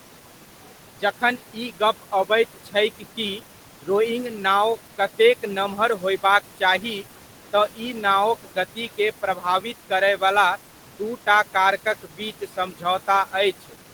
जखन ई गप अबैत छै कि रोइङ्ग नाओ कतेक नमहर होयबाक चाही, तँ ई नाओक गतिकेँ प्रभावित करयवला दूटा कारक'क बीच समझौता अछि।